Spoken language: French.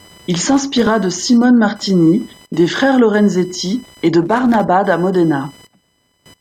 Il s'inspira de Simone Martini, des frères Lorenzetti et de Barnaba da Modena.